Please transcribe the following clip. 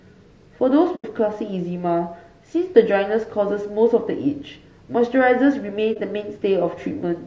for those with classic eczema since the dryness causes most of the itch moisturisers remain the mainstay of treatment